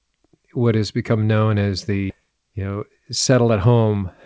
what has become known as the you know settle at home